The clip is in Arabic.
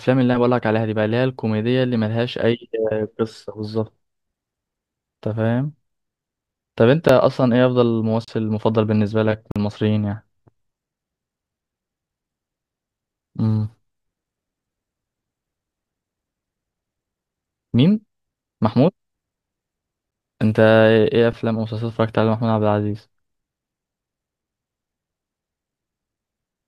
الافلام اللي انا بقولك عليها دي بقى اللي هي الكوميدية اللي ملهاش اي آه، قصة بالظبط انت فاهم طب انت اصلا ايه افضل ممثل مفضل بالنسبة لك من المصريين يعني امم مين محمود انت ايه افلام او مسلسلات اتفرجت على محمود عبد العزيز